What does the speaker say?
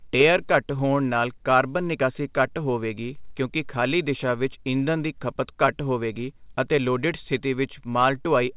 tear ਘੱਟ ਹੋਣ ਨਾਲ ਕਾਰਬਨ ਨਿਕਾਸੀ ਘੱਟ ਹੋਵੇਗੀ ਕਿਉਂਕਿ ਖਾਲੀ ਦਿਸ਼ਾ ਵਿੱਚ ਈਧਨ ਦੀ ਖਪਤ ਘੱਟ ਹੋਵੇਗੀ ਅਤੇ ਲੋਡਿਡ ਸਥਿਤੀ ਵਿੱਚ ਮਾਲ ਢੁਆਈ